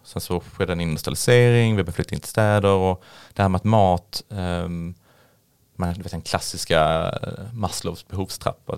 Sen så skedde en industrialisering, vi flyttade in till städer och det här med att mat ehm, man vet, den klassiska Maslows behovstrappa